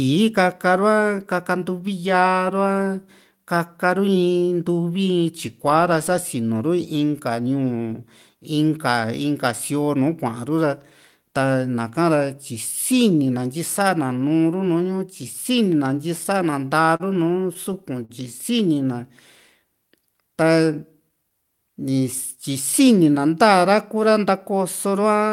kii ka´ka ru´a kaka ntuvi ya´ru a kaka ru in ntuvi intyikua ra sa´ra sa sinu ru inka ñuu inka inka sioo nùù kuaaru ra ta na ´ka ra tyi sini na ntyi sa´na nuu ru nu ñuu tyi sini na ntyi sa´a na ntaaru nu suku´ntyi sini na taa ni tyi sini na nta ra kuu´ra ntakoso ru´a